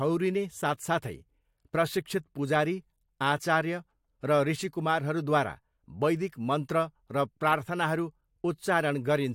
खौरिने साथसाथै, प्रशिक्षित पुजारी, आचार्य र ऋषिकुमारहरूद्वारा वैदिक मन्त्र र प्रार्थनाहरू उच्चारण गरिन्छन्।